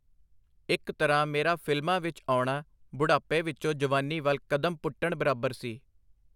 ਇਕ ਤਰ੍ਹਾਂ ਨਾਲ ਮੇਰਾ ਫਿਲਮਾਂ ਵਿਚ ਆਉਣਾ ਬੁਢਾਪੇ ਵਿਚੋਂ ਜਵਾਨੀ ਵਲ ਕਦਮ ਪੁਟਣ ਬਰਾਬਰ ਸੀ.